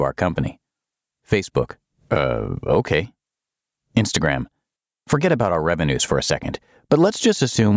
our company. Facebook. Uh, okay. Instagram. Forget about our revenues for a second, but let's just assume